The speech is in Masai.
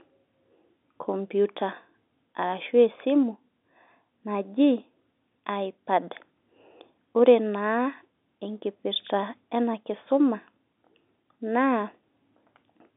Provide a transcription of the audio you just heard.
computer arashu esimu naji ipad ore naa enkipirta ena kisumaa naa